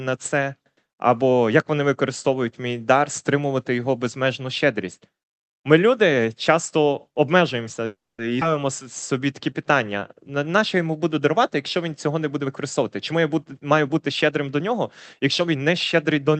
на це, або як вони використовують мій дар, стримувати його безмежну щедрість. Ми люди часто обмежуємося і ставимо собі такі питання: нащо йому буду дарувати, якщо він цього не буде використовувати? Чому я маю бути щедрим до нього, якщо він не щедрий до,